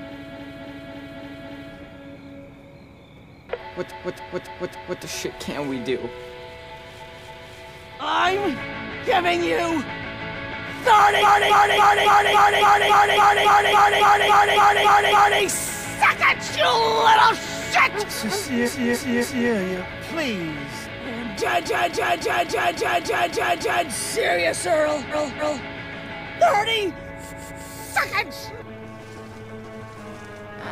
car. What the shit can we do? I'm giving you 30 seconds, you little shit! Cecilia, please. I'm dead serious, Earl. 30 seconds!